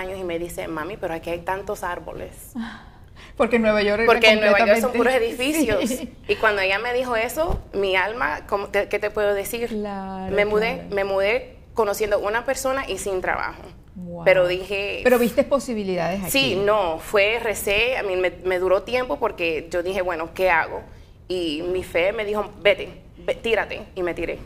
años y me dice, mami, pero aquí hay tantos árboles. Porque en Nueva York Porque son puros edificios. Y cuando ella me dijo eso, mi alma, ¿qué te puedo decir? me mudé, me mudé conociendo una persona y sin trabajo. Pero dije... Pero viste posibilidades aquí. Sí, no, fue, recé, a mí me, duró tiempo porque yo dije, bueno, ¿qué hago? Y mi fe me dijo, vete, tírate, y me tiré.